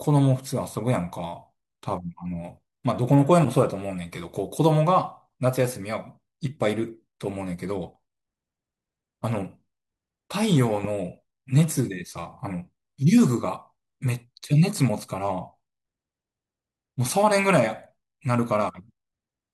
子供普通遊ぶやんか。多分あの、まあどこの公園もそうやと思うねんけど、こう子供が夏休みはいっぱいいると思うねんけど、あの、太陽の熱でさ、あの、遊具がめっちゃ熱持つから、もう触れんぐらいなるから、